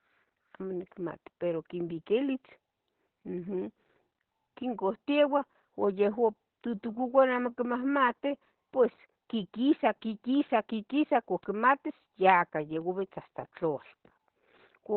amo nicmati pero quinbiquilits ujum Quincauteuah uan yehua tutucoconeh amo quimahmatih pues quiquisah quiquisah quiquisah cuac quimatis ya cayo yobits hasta tlaolpan, cuac